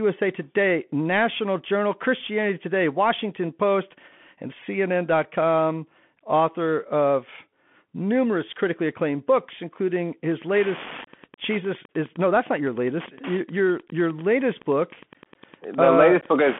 USA Today, National Journal, Christianity Today, Washington Post, and CNN.com. Author of numerous critically acclaimed books, including his latest Jesus is no, that's not your latest. Your your, your latest book the uh, latest book is